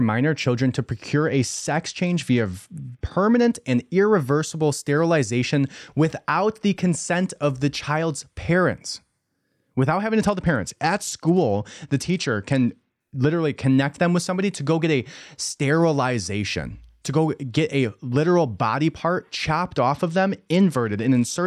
minor children to procure a sex change via permanent and irreversible sterilization without the consent of the child's parents. Without having to tell the parents at school, the teacher can literally connect them with somebody to go get a sterilization, to go get a literal body part chopped off of them, inverted and inserted